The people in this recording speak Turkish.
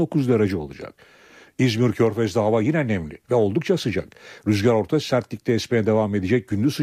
19 derece olacak. İzmir Körfez'de hava yine nemli ve oldukça sıcak. Rüzgar orta sertlikte esmeye devam edecek. Gündüz